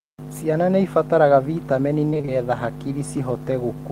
Ciana nĩ cibataraga vitamini nĩgetha hakiri cihote gukũra.